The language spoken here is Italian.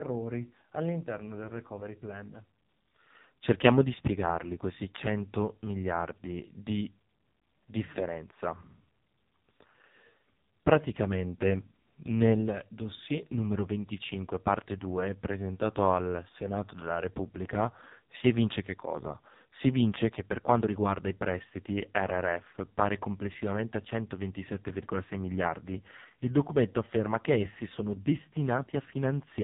errori all'interno del recovery plan. Cerchiamo di spiegarli questi 100 miliardi di differenza. Praticamente nel dossier numero 25, parte 2, presentato al Senato della Repubblica, si evince che cosa? Si evince che per quanto riguarda i prestiti RRF, pari complessivamente a 127,6 miliardi, il documento afferma che essi sono destinati a finanziare,